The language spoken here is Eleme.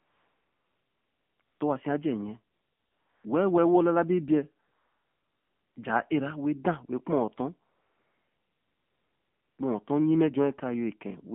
to wasi aj̄er ēar weh-weh o lala bi ebei, j̄aā ēar ra wen ta- a wen kpa yel oton, kpa-na oton lyinme juwa eka yoo eke wo